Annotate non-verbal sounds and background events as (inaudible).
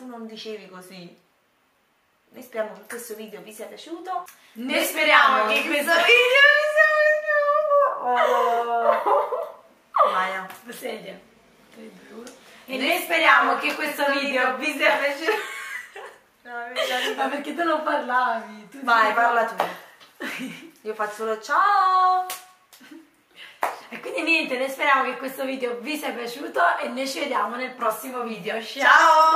non dicevi così. Noi speriamo che questo video vi sia piaciuto. Noi speriamo che questo video vi sia piaciuto. Oh. (laughs) Maia. Sedia. 3, E noi speriamo che questo video vi sia piaciuto. No, Ma perché te non parlavi? Tu Vai, parla tu. (laughs) Io faccio solo ciao. E quindi niente, noi speriamo che questo video vi sia piaciuto e noi ci vediamo nel prossimo video. Ciao!